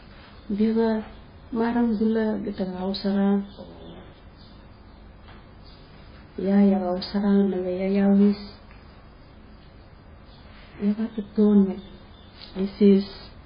biaxa mara bula gita xa xosara o iaa, iaa xa xosara nawe iaa iawis, iaa xa taton ngali eses